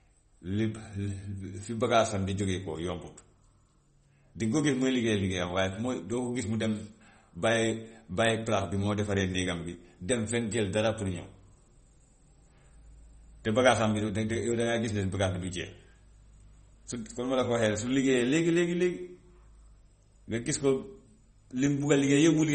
li li fi bagaasam bi jógee koo yombut. Dinga ko gis muy liggéey liggéeyam waaye fu muy, doo ko gis mu dem bàyyi bàyyi palaas bi muy defaree néegam bi dem fenn jël dara pour ñëw, te bagaasam bi da- da- yow dangay gis ne bagaasam bi du jeex. Su comme ni ma la ko waxee rek su liggéeyee léegi léegi léegi nga gis ko li mu bugg a liggéey yëpp mu liggéey